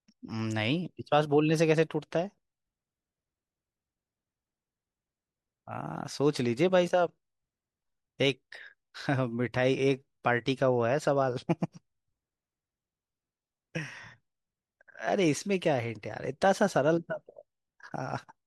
हम्म, नहीं विश्वास बोलने से कैसे टूटता है हाँ सोच लीजिए भाई साहब एक मिठाई एक पार्टी का वो है सवाल अरे इसमें क्या हिंट यार इतना सा सरल था तो। हाँ